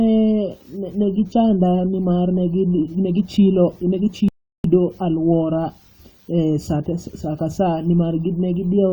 ne gi chanda ni mar ne gi chido e aluora saa te e sa ka asa ni mar ne gi dwere